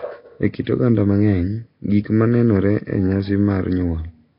E kit oganda mang’eny, gik ma nenore e nyasi mar nyuol, .